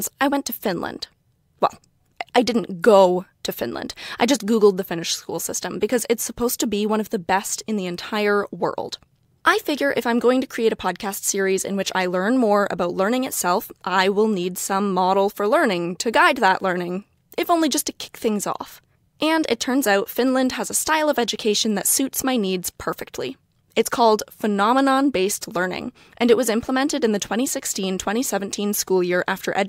I went to Finland well, I didn't go to Finland. I just Googled the Finnish school system because it's supposed to be one of the best in the entire world. I figure if I'm going to create a podcast series in which I learn more about learning itself, I will need some model for learning to guide that learning, if only just to kick things off. And it turns out Finland has a style of education that suits my needs perfectly. It's called phenomenon based learning, and it was implemented in the 2016 2017 school year after